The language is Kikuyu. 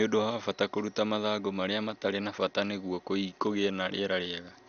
ũndũ wa bata kũruta mathangũ marĩa matarĩ na bata nĩguo kũgĩe na rĩera rĩiega